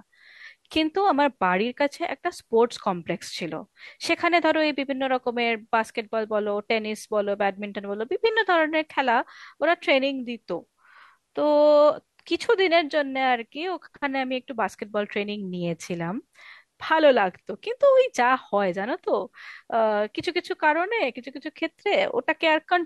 কিন্তু আমার বাড়ির কাছে একটা স্পোর্টস কমপ্লেক্স ছিল সেখানে ধরো এই বিভিন্ন রকমের বাস্কেটবল বলো টেনিস বলো ব্যাডমিন্টন বলো বিভিন্ন ধরনের খেলা ওরা ট্রেনিং দিত তো কিছুদিনের জন্য আর কি ওখানে আমি একটু বাস্কেটবল ট্রেনিং নিয়েছিলাম ভালো লাগতো কিন্তু ওই যা হয় জানো তো আহ, কিছু কিছু কারণে কিছু কিছু ক্ষেত্রে ওটাকে আর